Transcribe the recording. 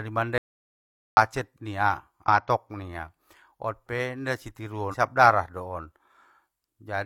i mandailing pacet ningia, limatok ningia, onpe inda sitiruonon pengisap darah do on. Jadi